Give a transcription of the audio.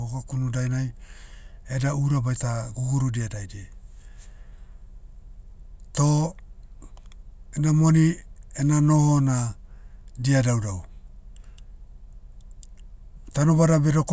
bogakunu dainai, eda ura baita ha gugurudia daidiai. Toh, ena moni, ena noho na, dia daudau. Tanobada bedokom